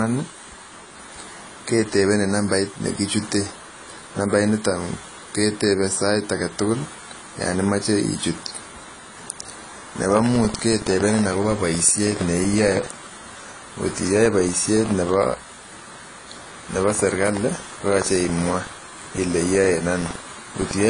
nii ketepennin numbait nekichuten, numbait niton ketepe sait agentukul yon imoche ichut, nebo mut ketepenin akobo boishet ne iyoe kot tiyoe boishet nebo sirikali koyoche imwaa ile iyoe en onon kot oiyoe